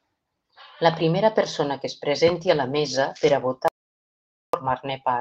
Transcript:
La primera persona que es presenti a la mesa per a votar formar-ne